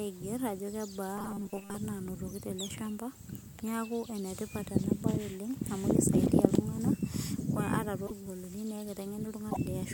aiger Ajo kebaa mbuka nanotoki telshamba neeku enetipat ena mbae oleng amu keisaidia iltung'ana ataa too sukuulini naa kitengene iltung'ana vile ashuu